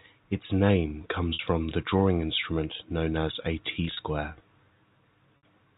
Its name comes from the drawing instrument known as a T-square.